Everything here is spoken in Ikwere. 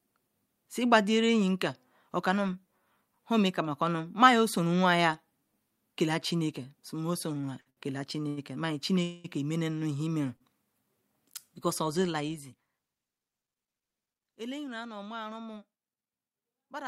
yaru eyin ka or kanu ma yo suru awen ya kelachi neke simoso ro masiri kela chineke canna numenm nugan oherun because ozila elzy ela yin nuomorumo ba